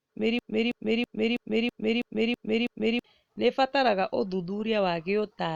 Mĩrimũ nĩĩbataraga ũthuthuria wa gĩũtaramu